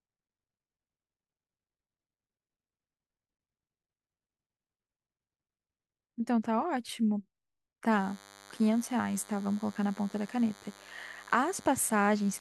Então tá ótimo. Tá, 500 reais, tá? Vamos colocar na ponta da caneta. As passagens